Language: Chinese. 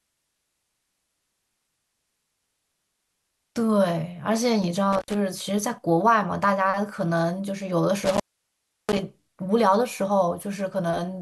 对，而且你知道，是其实，在国外嘛，大家可能就是有的时会无聊的时候，就是可能